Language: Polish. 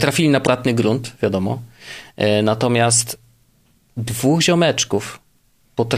trafili na podatny grunt, wiadomo. E, natomiast dwóch ziomeczków